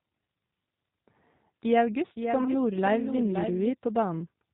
I august kom Norleiv Vinjerui på banen.